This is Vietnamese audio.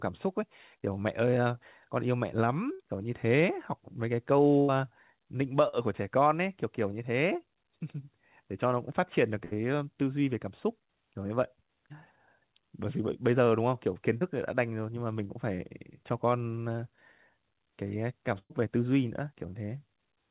cảm xúc ấy kiểu mẹ ơi ờ, con yêu mẹ lắm kiểu như thế học mấy cái câu ờ, nịnh bợ của trẻ con ấy kiểu kiểu như thế để cho nó cũng phát triển được cái ờ, tư duy về cảm xúc kiểu như vậy bởi vì b- bây giờ đúng không kiểu kiến thức đã đành rồi nhưng mà mình cũng phải cho con ờ, cái ờ, cảm xúc về tư duy nữa kiểu như thế